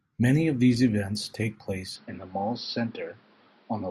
Many of these events take place in the mall's center on the